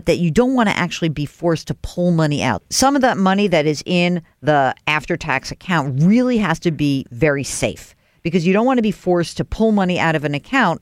that you don't want to actually be forced to pull money out. Some of that money that is in the after tax account really has to be very safe because you don't want to be forced to pull money out of an account